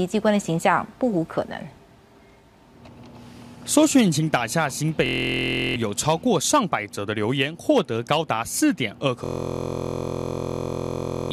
机关的形象，不无可能。搜寻引擎打下新北有超过上百则的留言，获得高达四点二颗